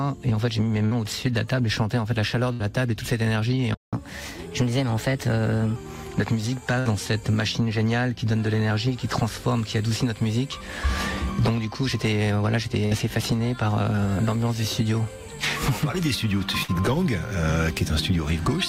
et en fait, j'ai mis mes mains au-dessus de la table et je chantais en fait la chaleur de la table et toute cette énergie. Et je me disais, mais en fait, notre musique passe dans cette machine géniale qui donne de l'énergie, qui transforme, qui adoucit notre musique. Donc du coup, j'étais euh, voilà, j'étais assez fasciné par euh, l'ambiance du studio. Vous parlez des studios de Gang, euh, qui est un studio rive gauche,